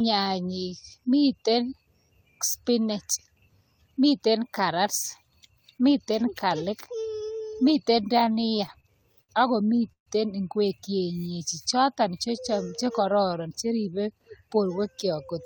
nyanyik, miten spinach, miten karats, mite galik, miten dania akomiten ingwek kieneji chotok chekororon cheripei porwekchok kot